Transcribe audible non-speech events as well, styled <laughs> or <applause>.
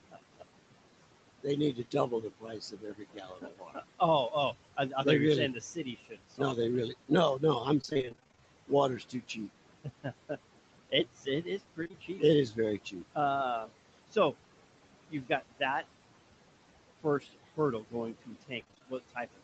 they need to double the price of every gallon of water. <laughs> oh, oh, I, I thought you were really, saying the city should. No, they really. No, no, I'm saying water's too cheap. <laughs> it's it is pretty cheap. It is very cheap. Um, so you've got that first hurdle going to tankless. What type of water